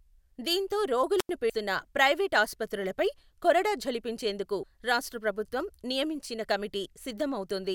దీంతో రోగులను పీడిస్తున్న ప్రైవేటు ఆస్పత్రులపై కొరడా ఝళిపించేందుకు రాష్ట్ర ప్రభుత్వం నియమించిన కమిటీ సిద్ధమవుతోంది.